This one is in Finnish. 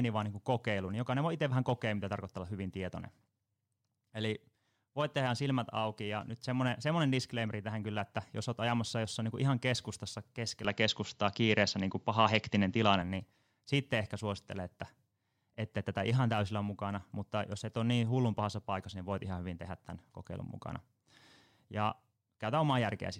vaan niin kuin kokeilu, niin jokainen voi itse vähän kokea, mitä tarkoittaa olla hyvin tietoinen. Eli voit tehdä silmät auki ja nyt semmoinen, semmoinen disclaimeri tähän kyllä, että jos olet ajamassa jossain niin ihan keskustassa, keskellä keskustaa, kiireessä niin kuin paha hektinen tilanne, niin sitten ehkä suosittelen, että ette tätä ihan täysillä mukana, mutta jos et ole niin hullun pahassa paikassa, niin voit ihan hyvin tehdä tämän kokeilun mukana. Ja käytä omaa järkeäsi